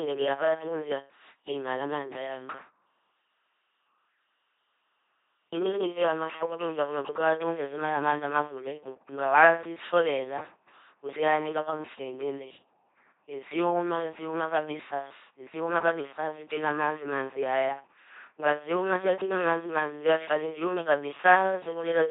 nyingi ya kutunza hii ndambala ya mmba. Nyingi yama fo tukutunza kunu tukatunza zimala manada mavule ngawazi solela zianika kamsengele inziuma nziuma kabisa zizti na mazi mazi aya ngaziuma siyatema manzi manzi mnzi ziya shaliziumi kabisaa zikundila